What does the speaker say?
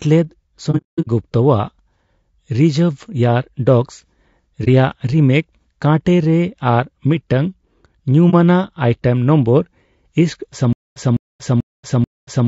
ᱯᱟᱴᱷᱞᱮᱫ ᱥᱚᱧᱡᱚᱭ ᱜᱩᱯᱛᱟᱣᱟᱜ 'Reservoir Dogs' ᱨᱮᱭᱟᱜ ᱨᱤᱢᱮᱹᱠ 'ᱠᱟᱱᱴᱮ' ᱨᱮ ᱟᱨ ᱢᱤᱫᱴᱟᱝ ᱧᱩᱢᱟᱱᱟᱜ ᱟᱭᱴᱮᱢ ᱱᱚᱢᱵᱚᱨ 'ᱤᱥᱠ ᱥᱚᱢᱩᱱᱫᱚᱨ'